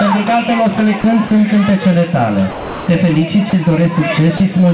pentru că altfel o să le cânti în cântecele tale. Te felicit îți doresc succes și îți